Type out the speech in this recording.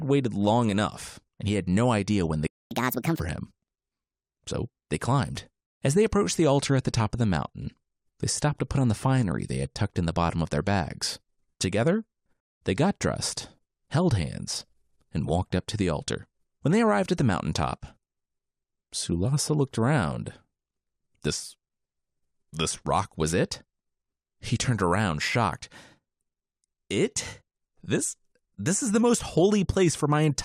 waited long enough, and he had no idea when the gods would come for him. So they climbed. As they approached the altar at the top of the mountain, they stopped to put on the finery they had tucked in the bottom of their bags. Together, they got dressed, held hands, and walked up to the altar. When they arrived at the mountain top, Sulasa looked around. This. this rock was it? He turned around, shocked. It? This this is the most holy place for my